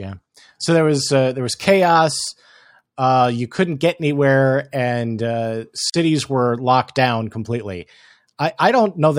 Yeah. So there was uh, there was chaos. Uh, you couldn't get anywhere, and uh, cities were locked down completely. I, I don't know